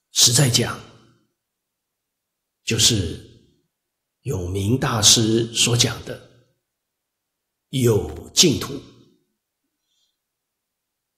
实在讲，就是永明大师所讲的有净土